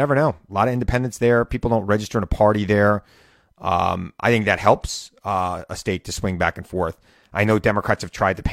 never know. A lot of independents there. People don't register in a party there. Um, I think that helps uh, a state to swing back and forth. I know Democrats have tried to